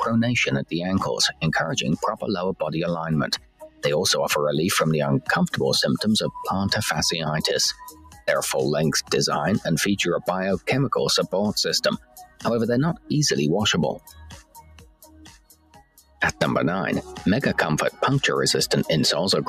overpronation at the ankles, encouraging proper lower body alignment. They also offer relief from the uncomfortable symptoms of plantar fasciitis. They're full-length design and feature a biochemical support system. However, they're not easily washable. At number 9, MEGAComfort puncture-resistant insoles are